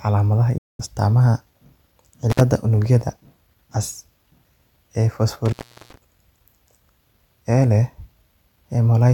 calaamadaha astaamaha cilladda unugyada cas ee fosfolipid ee leh hemolysis?